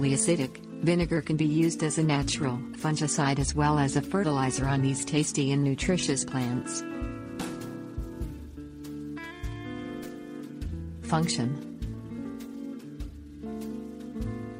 acidic, vinegar can be used as a natural fungicide as well as a fertilizer on these tasty and nutritious plants. Function